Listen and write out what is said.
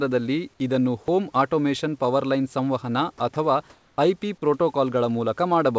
ಪರಿಸರದಲ್ಲಿ, ಇದನ್ನು home automation powerline ಸಂವಹನ ಅಥವಾ ಐಪಿ ಪ್ರೋಟೋಕಾಲ್ಗಳ ಮೂಲಕ